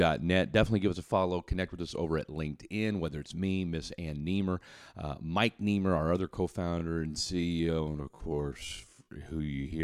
Definitely give us a follow. Connect with us over at LinkedIn, whether it's me, Miss Ann Niemer, uh, Mike Niemer, our other co founder and CEO, and of course, who you